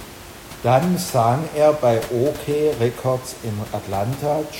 Dann sang er bei Okeh Records in Atlanta,